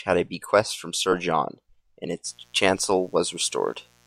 had a bequest from Sir John, and its chancel was restored.